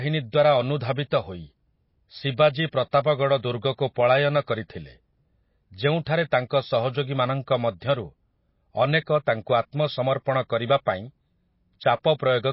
ଦ୍ୱାରା ଅନୁଧାବିତ ହୋଇ, ଶିବାଜୀ ପ୍ରତାପଗଡ଼ ଦୁର୍ଗକୁ ପଳାୟନ କରିଥିଲେ, ଯେଉଁଠାରେ ତାଙ୍କ ସହଯୋଗୀମାନଙ୍କ ମଧ୍ୟରୁ ଅନେକ ତାଙ୍କୁ ଆତ୍ମସମର୍ପଣ କରିବା ପାଇଁ ଚାପ ପ୍ରୟୋଗ